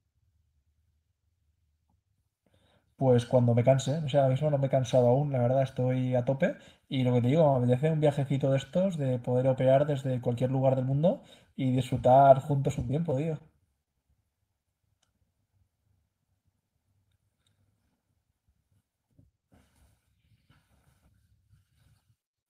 Pues cuando me canse. O sea, ahora mismo no me he cansado aún, la verdad, estoy a tope. Y lo que te digo, me apetece un viajecito de estos, de poder operar desde cualquier lugar del mundo y disfrutar juntos un tiempo, tío.